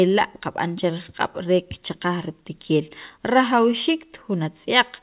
kela' qab'an cha qaq'ab' re kichaqaj ritikeel rajawxiikt jun atz'yaq